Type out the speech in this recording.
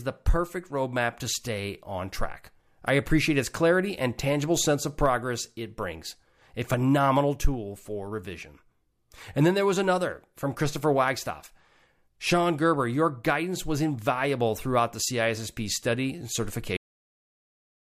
the perfect roadmap to stay on track. I appreciate its clarity and tangible sense of progress it brings. A phenomenal tool for revision. And then there was another from Christopher Wagstaff. Shon Gerber, your guidance was invaluable throughout the CISSP study and certification